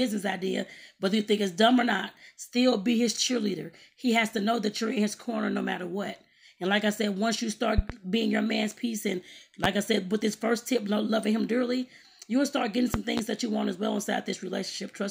business idea, whether you think it's dumb or not, still be his cheerleader. He has to know that you're in his corner no matter what. And like I said, once you start being your man's peace, and like I said, with this first tip, loving him dearly, you'll start getting some things that you want as well inside this relationship. Trust